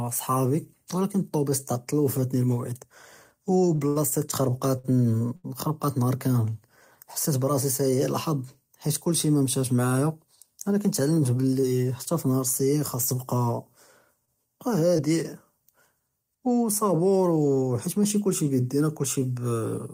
Ṣְחַבִּי וְלָקִין טוֹבִּיס תְּעַטֵּל וּפַאתְנִי אֶלְמוּעַד וּבְלַאסַה תְּחַרְבְּקַאת תְּחַרְבְּקַאת נְהַאר כָּמֵל אַה חַסִית בְּרַאסִי סִיֵּא לִחַצְתּ בְּחִית כֻּלְשִׁי מַאם מַשַּׁאש מְעַאִּי, אַנַא כַּנְתְעַלֵּםְת בְּלִי ḥַתִּי פִּלְנְהַאר אֶסִּיֵּא חַאṣּ תִּبְקּא אַה אַה הַדֵּא וְصְבּוּר חִיַת מַשִּי כֻּלְשִׁי בְּידֵינَا כֻּלְשִׁי בְּיד אַה